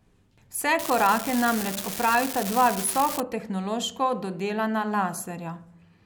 Vse korake namreč opravita dva visoko tehnološko dodelana laserja.